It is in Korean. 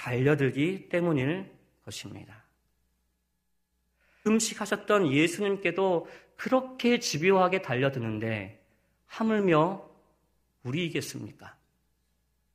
달려들기 때문일 것입니다. 금식하셨던 예수님께도 그렇게 집요하게 달려드는데 하물며 우리이겠습니까?